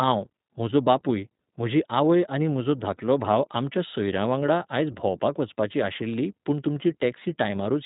हांव, म्हजो बापूय, म्हजी आवय आनी म्हजो धाकलो भाव आमच्या सोयऱ्यां वांगडा आज भोंवपाक वचपाचीं आशिल्ली पूण तुमची टॅक्सी टायमारूच